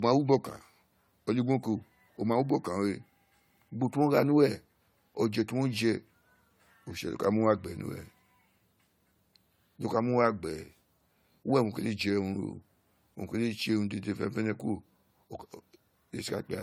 ma wi ubo okan eligbo oko o ma wu ubo o̦kan we ubo ti won gha ni uwe we o̦je fi won je oritse ka mu wa gbee do ka mu wa gbee uwe owun o keye je urun owun o kele tse urun dede fenefene kuro o ka da kpe